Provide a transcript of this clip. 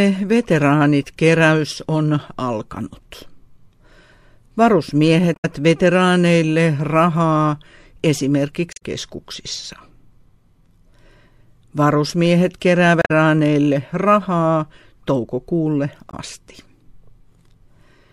veteraanit keräys on alkanut. Varusmiehet keräävät veteraaneille rahaa esimerkiksi kauppakeskuksissa. Varusmiehet keräävät veteraaneille rahaa toukokuulle asti.